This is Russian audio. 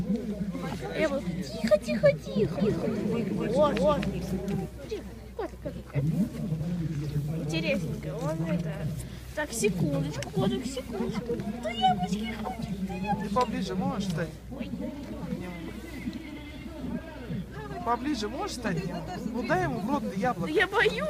Эва, тихо, тихо, тихо. Ой, гвоздик. Интересненько, он это... Так, секундочку, кодек, секундочку. Ты ямочки хочешь, ты ямочки. Ты поближе можешь стать? Ой поближе можешь стать? Ну дай ему в рот яблоко. Я боюсь.